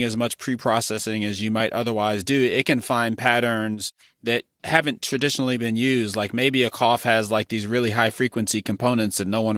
as much pre-processing as you might otherwise do it can find patterns that haven't traditionally been used like maybe a cough has like these really high frequency components that no one